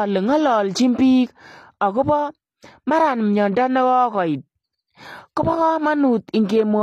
Kole ngolonjin bik akobo Mara miando nikokoit ko ba kamanut ingemwai